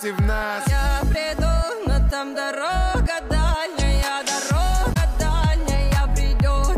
нас? Я приду, но там дорога